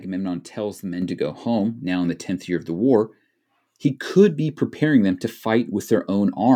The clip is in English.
Agamemnon tells the men to go home, now in the 10th year of the war, he could be preparing them to fight with their own